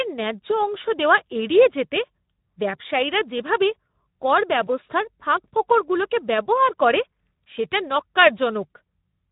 ন্যায্য অংশ দেওয়া এড়িয়ে যেতে ব্যবসায়ীরা যেভাবে করব্যবস্থার ফাঁকফোকরগুলোকে ব্যবহার করে, সেটা ন্যক্কারজনক।